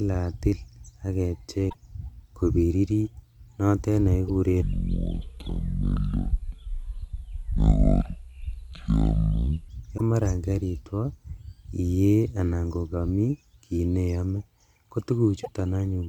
ak kepchei kobiririt notet nekikuren watermelon nekor kiome yon maran keritwo iyee anan kokomi kit neome, kotuguchuton anyun